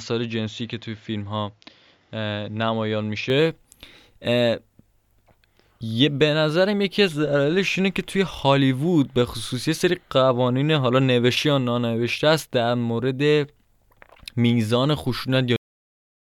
مسائل جنسی که توی فیلم ها نمایان میشه یه به نظرم یکی از دلایلش اینه که توی هالیوود به خصوص یه سری قوانین حالا نوشته یا نانوشته است در مورد میزان خشونت یا